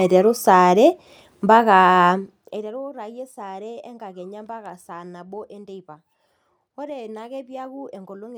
aiteru saa aare, aiteru saa aare ankakenya mpaka saa aare enteipa. Oore naa ake peyie eiaku enkolong